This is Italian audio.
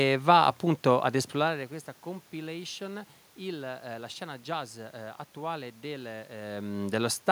va appunto ad esplorare questa compilation il, eh, la scena jazz eh, attuale del, ehm, dello